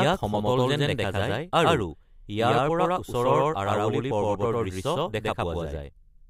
ইয়াক সমতল যেন দেখা যায় আৰু ইয়াৰ পৰা ওচৰৰ আৰাৱলী পৰ্বতৰ দৃশ্য দেখা পোৱা যায়।